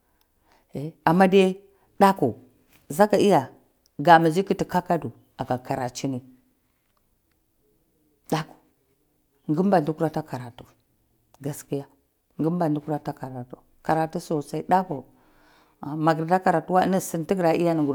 a a made daku zakaiyi ga mbizi kiti kakadu aga karaeini daku, ngimka ndi tara karatu gaskiya ngimba ndi kurata karatu karatu sosai daku magir ta karatu wai ini su tu gira ta iya ni gura